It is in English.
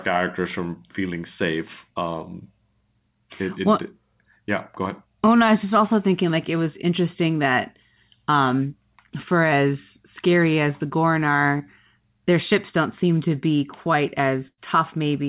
characters from feeling safe. Um, it, it, well, yeah, go ahead. Oh no, I was just also thinking like it was interesting that um, for as scary as the Gorn are, their ships don't seem to be quite as tough, maybe,